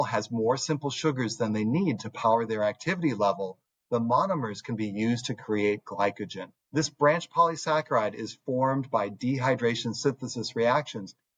has more simple sugars than they need to power their activity level, the monomers can be used to create glycogen. This branched polysaccharide is formed by dehydration synthesis reactions